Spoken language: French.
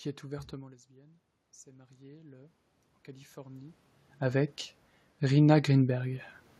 qui est ouvertement lesbienne, s'est mariée le en Californie avec Rinat Greenberg.